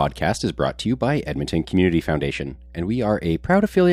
podcast is brought to you by Edmonton Community Foundation, and we are a proud affiliate